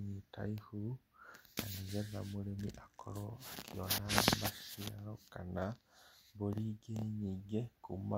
ikĩnyita ihũ, na nĩgetha mũrĩmi akorwo akĩona maciaro kana mbũri ingĩ nyingĩ kũmana